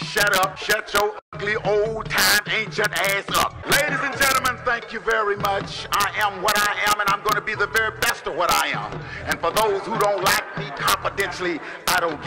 Shut up. Shut your ugly, old-time, ancient ass up. Ladies and gentlemen, thank you very much. I am what I am, and I'm going to be the very best of what I am. And for those who don't like me confidentially, I don't